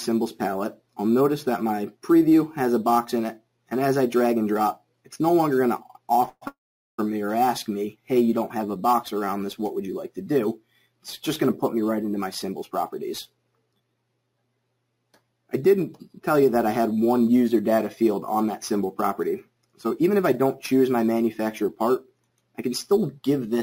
symbols palette, I'll notice that my preview has a box in it, and as I drag and drop, it's no longer going to offer me or ask me, hey, you don't have a box around this, what would you like to do? It's just going to put me right into my symbols properties. I didn't tell you that I had one user data field on that symbol property. So even if I don't choose my manufacturer part, I can still give